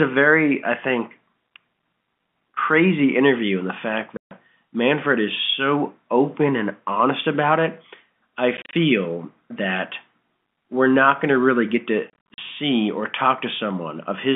a very, I think, crazy interview and in the fact that Manfred is so open and honest about it. I feel that we're not going to really get to see or talk to someone of his